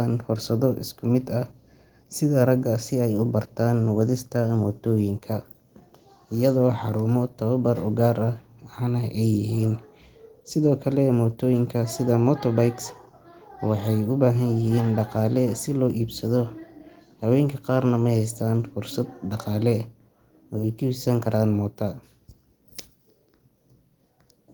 fursado isku mid ah sida ragga si ay u bartaan wadista mootooyinka, iyadoo xarumo tababar oo gaar ahna ay yaryihiin. Sidoo kale, mootooyinka sida motorbikes waxay u baahan yihiin dhaqaale si loo iibsado, haweenka qaarna ma haystaan fursad dhaqaale oo ay ku iibsan karaan mooto.